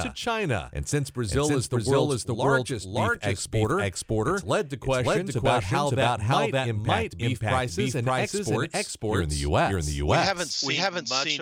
to China. And since Brazil is the world's largest beef exporter, it's led to questions about how that might impact beef prices and exports here in the US. We haven't seen